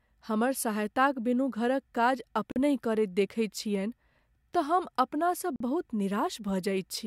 हमर सहायताक बिनु घरक काज अपनहि करैत देखैत छियनि तँ हम अपनासँ बहुत निराश भऽ जाइत छी।